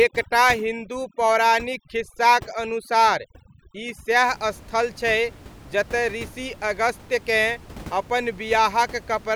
एक टा हिन्दू पौराणिक खिस्साक अनुसार ई सएह स्थल छै जतय ऋषि अगस्त्यकेँ अपन बियाहक